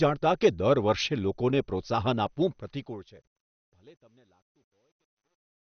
જાણતા કે દર વર્ષે લોકોને પ્રોત્સાહન આપવું પ્રતિકૂળ છે, ભલે તમને લાગતું હોય કે તેઓ સારી